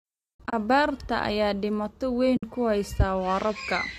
Abaarta ayaa dhibaato weyn ku haysa waraabka.